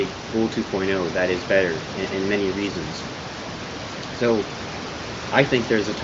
a goal 2.0 that is better in many reasons. So I think there's a ton